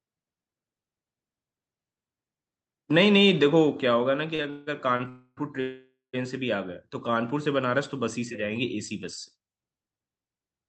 नहीं नहीं देखो क्या होगा ना कि अगर कानपुर ट्रेन से भी आ गए तो कानपुर से बनारस तो बस ही से जाएंगे एसी बस से